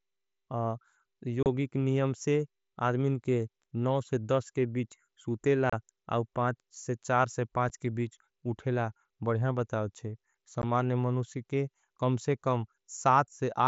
योगिक नियम से। आदमिन के के बीच सूतेला और के बीच उठेला बढ़िया बताओचे। समाने मनुसी के कम से कम